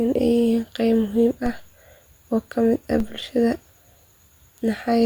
in ay yihiin qayb muhiim ah oo ka mid ah bulshada maxaa